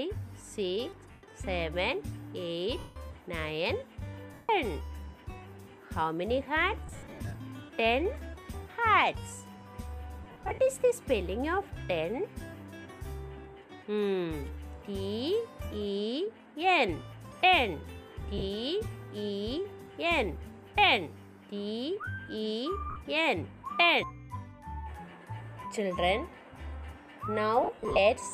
6, 7, 8, 9, 10. How many hats? 10 hats. What is the spelling of 10? Hmm. T E N. 10. E Children, now let's